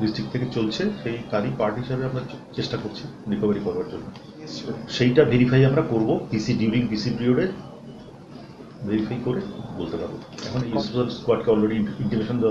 district থেকে চলছে সেই তারই পার্ট হিসাবে আমরা চেষ্টা করছি রিকভারি করবার জন্য সেইটা ভেরিফাই আমরা করব পিসি ডিউরিং পিসি পিরিয়ডে ভেরিফাই করে বলতে পারবো এখন ডিসপোজাল স্কোয়াডকে অলরেডি ইন্টিমেশন দেওয়া